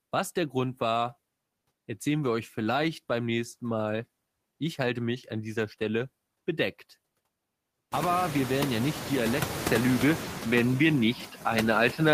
Was der Grund war, erzählen wir euch vielleicht beim nächsten Mal. Ich halte mich an dieser Stelle bedeckt. Aber wir wären ja nicht Dialektik der Lüge, wenn wir nicht eine Alternative